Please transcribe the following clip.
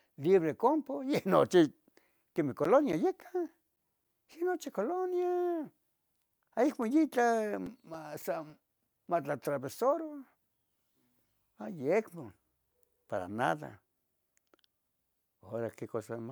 libre ic ompo yi nochi quemeh colonia yecan, yih nochi colonia aihmo itla mas amo matlatravesuro ayecmon para nada. hora que cosa màs.